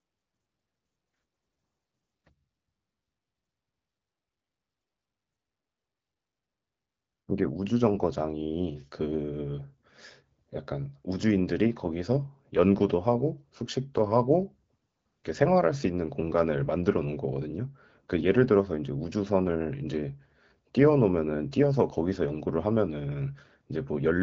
이게 우주정거장이 그 약간 우주인들이 거기서 연구도 하고 숙식도 하고 이렇게 생활할 수 있는 공간을 만들어 놓은 거거든요. 그 예를 들어서 이제 우주선을 이제 띄워놓으면은 띄어서 거기서 연구를 하면은 이제 뭐